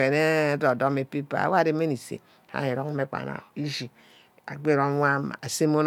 oven edom-dom paper wor arí mme nni ize. arí rong mme kpag nna ishi ago írom wor ama. asame